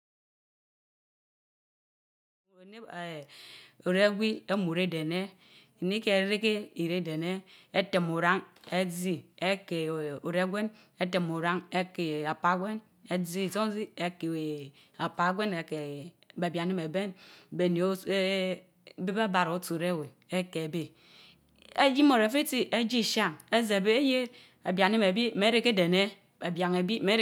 a je ze apa gwen ne or an azi, eká orengwen, atem oran eké apaa guen ezi isaanzi ekére apaa eve ele gwen be blanime ogwen be ni bé bebara otsu me we elké ebe Ayimor afritsi ajiishan azeebe zeyeh ebia- nime bi, mereké de ne? Be bianabi, me